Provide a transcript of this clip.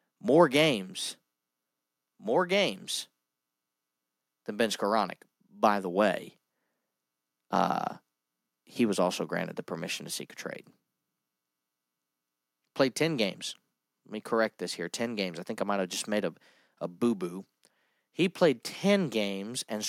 more games, more games than Ben Skowronek by the way, uh, he was also granted the permission to seek a trade. Played 10 games. Let me correct this here 10 games. I think I might have just made a, a boo boo. He played 10 games, and